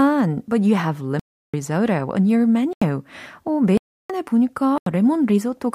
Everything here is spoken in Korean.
but you have lemon risotto on your menu. 어, 메뉴판에 보니까 레몬 리조또가